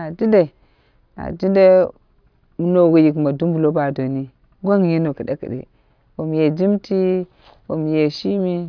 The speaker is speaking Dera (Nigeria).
na jundai na jinda noweyik ma ma dumbulo ba doni gwang yino kide kide bom ye jimti, bom ye shimi